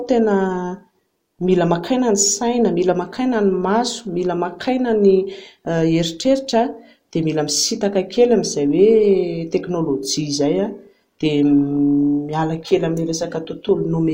tena mila maka aina ny saina, mila maka aina ny maso, mila maka aina ny eritreritra dia mila misitaka kely amin'izay hoe teknolojia izay dia miala kely amin'ny resaka tontolo